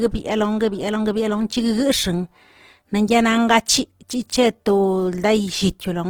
gbieloꞌn gbieloꞌn chigꞌguix̱eꞌng lanyalangaꞌc̱hiꞌ chiꞌcheto daꞌillicheron